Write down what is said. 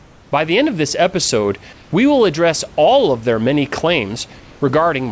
By the end of this episode, we will address all of their many claims regarding